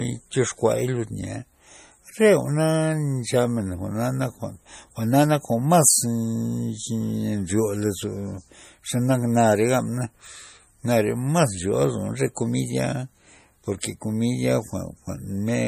tyoxkuay lud re jwa'na ncha men jwa'na nak jwa'na nak jwa'n mas nn- nryo lozomen xe nak nare na nare mas nryo lozon re komid ya por ke komid ya jwa'n